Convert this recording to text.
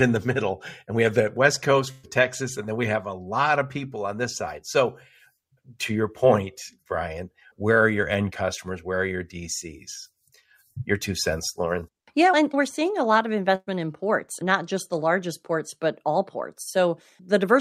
in the middle. And we have the West Coast, we have Texas, and then we have a lot of people on this side. So, to your point, Brian, where are your end customers? Where are your DCs? Your two cents, Lauren. Yeah, and we're seeing a lot of investment in ports, not just the largest ports, but all ports. So the